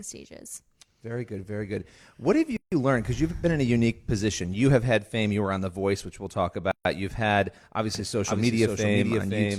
stages. Very good, very good. What have you learned? Because you've been in a unique position. You have had fame. You were on The Voice, which we'll talk about. You've had obviously social media fame on YouTube.